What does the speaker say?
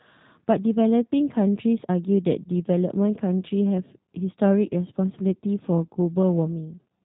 but developing countries argue that developed country have historic responsibility for global warming